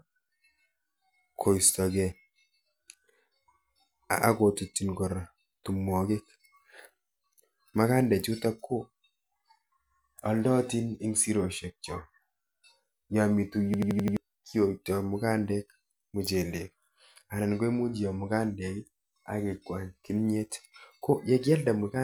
koistokei akotutchin kora tumwokik. Makandechutok ko oldootin eng siroshekchok. Yomi tuiyoshek kiyoitoi mukandek muchelek anan ko imuch iyo mukandek akikwany kimiet. Ko yekialda